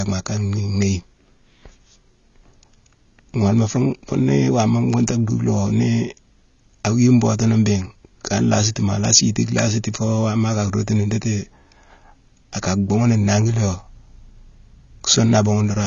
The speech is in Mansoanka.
gwéghma ka nhéyine. Ngolema fune fune ni wama mbhunta dhuugh wo, nii a wii mbootu nune mbééghine ka nlaasitima, a la siiti, lhaasiti fo woma aka rootu ni nditi: aka bhunghune nnanghi lé wo, suuna a buughune dorong,